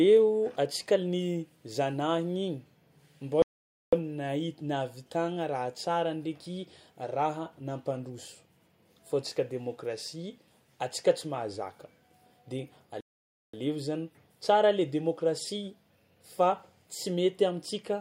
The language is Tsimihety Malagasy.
aleo antsika mi- zanahagna igny mbô nahi- nahavitagna raha tsara ndraiky raha nampandroso fô tsika demôkrasia antsika tsy mahazaka de aleo zany tsara le demôkrasia fa tsy mety amintsika